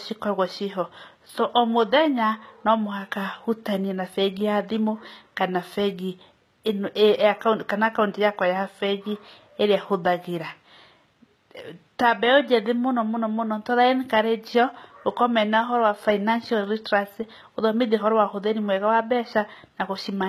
cikoragwo ciho o mũthenya no mũhaka hutanie na bengi ya thimũ kana bengi kana akaunti yakwa ya bengi ĩrĩa huthagĩra. Ta mbeu njĩthĩ mũno mũno mũno tũra encourage io gũkorwo mena ũhoro wa financial literacy gũthomithio ũhoro wa ũhũthĩri mwega wa mbeca na gũci